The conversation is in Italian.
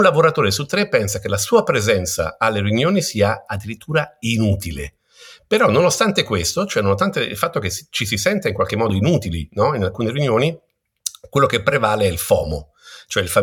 lavoratore su tre pensa che la sua presenza alle riunioni sia addirittura inutile. Però nonostante questo, cioè nonostante il fatto che ci si senta in qualche modo inutili no? in alcune riunioni, quello che prevale è il FOMO, cioè il